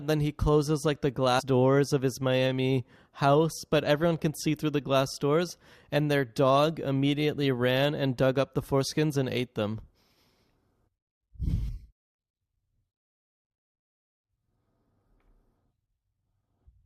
and then he closes like the glass doors of his Miami house, but everyone can see through the glass doors. And their dog immediately ran and dug up the foreskins and ate them.